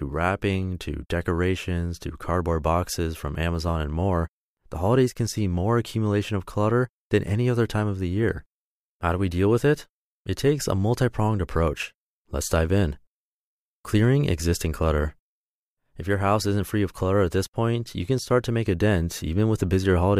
wrapping to decorations to cardboard boxes from Amazon and more, the holidays can see more accumulation of clutter than any other time of the year. How do we deal with it? It takes a multi pronged approach. Let's dive in. Clearing existing clutter. If your house isn't free of clutter at this point, you can start to make a dent even with a busier holiday